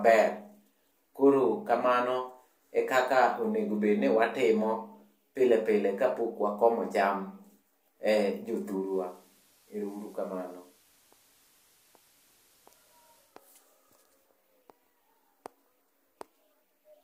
maber. Koro kamano e kaka onego obed ni watimo pile pile kapok wakomo cham . Ero uru kamano.